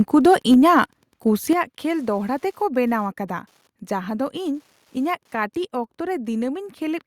ᱩᱝᱠᱩ ᱫᱚ ᱤᱧᱟᱜ ᱠᱩᱥᱤᱭᱟᱜ ᱠᱷᱮᱞ ᱫᱚᱲᱦᱟ ᱛᱮᱠᱚ ᱵᱮᱱᱟᱣ ᱟᱠᱟᱫᱟ ᱡᱟᱦᱟ ᱫᱚ ᱤᱧ ᱤᱧᱟᱜ ᱠᱟᱹᱴᱤᱡ ᱚᱠᱛᱚ ᱨᱮ ᱫᱤᱱᱟᱹᱢᱤᱧ ᱠᱷᱮᱞᱮᱫ